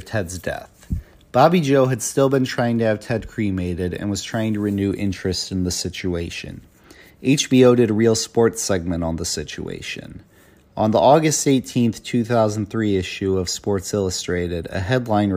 Ted's death. Bobby Joe had still been trying to have Ted cremated and was trying to renew interest in the situation. HBO did a real sports segment on the situation. On the August 18, 2003 issue of Sports Illustrated, a headline